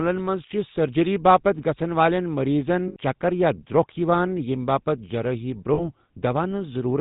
منٛز چھِٗ سرجری باپتھ گژھَن والٮ۪ن مریضَن چَکَر یا در٘وكھ یِوان ییمہِ باپت جرٲحی برونہہ دواہن ہنز ضروُرت